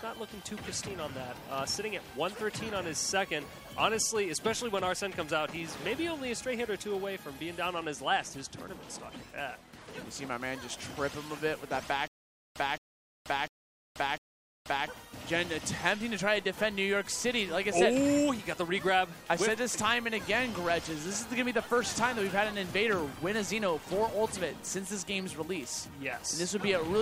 not looking too pristine on that. Uh, sitting at 113 on his second. Honestly, especially when Arsene comes out, he's maybe only a stray hit or two away from being down on his last, his tournament stock Yeah. You see my man just trip him a bit with that back Gen attempting to try to defend New York City. Like I said, oh, he got the regrab. I said this time and again, Gretches. This is going to be the first time that we've had an invader win a Xeno for Ultimate since this game's release. Yes. And this would be a really